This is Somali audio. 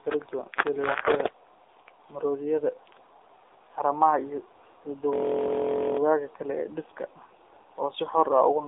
kala duwan sida libaaxyada, maroodiyada, haramaha, iyo dugaagga kale ee dhifka ah oo si xor ah ugu